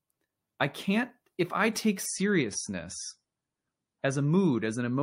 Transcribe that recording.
I can't, if I take seriousness as a mood, as an